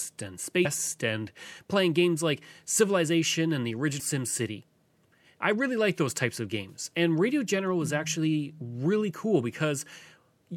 and Space Quest and playing games like Civilization and the original SimCity. I really like those types of games, and Radio General was actually really cool because